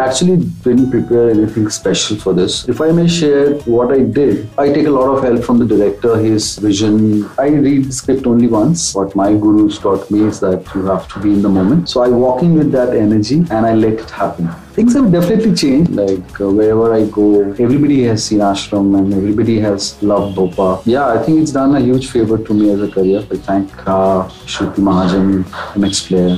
actually didn't prepare anything special for this. If I may share what I did, I take a lot of help from the director, his vision, I read the script only once. What my gurus taught me is that you have to be in the moment. So I walk in with that energy and I let it happen. Things have definitely changed. Like uh, wherever I go, everybody has seen ashram and everybody has loved Bhopa. Yeah, I think it's done a huge favor to me as a career. I thank Ka, uh, Shruti Mahajan, MX Player,